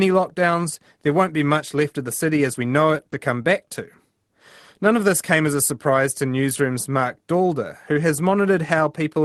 lockdowns, there won't be much left of the city as we know it to come back to. None of this came as a surprise to Newsroom's Marc Daalder, who has monitored how people